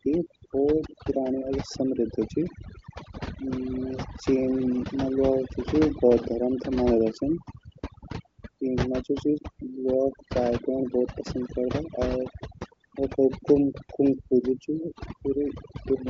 ची उ भोत पुराणी अर समृद्ध ची चीन मा लवोग जु ची उ बोध धरम ते मानदा छिन चीन मा जु ची ल्वॉक चाय प्योंड़ भोत पसंद करदा अर वखो कुंग-फू जु ची उ पूरी दुनिया